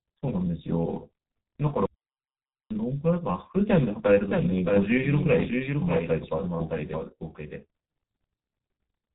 そうなんですよ。だから、んくらいかな、フルタイムで働いたときに50ユーロくらいチップもらったりとか、合計で。